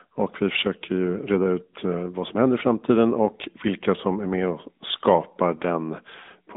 Och vi försöker ju reda ut eh, vad som händer i framtiden och vilka som är med och skapar den på